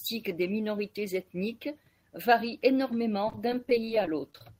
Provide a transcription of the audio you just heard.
des minorités ethniques varient énormément d’un pays à l’autre.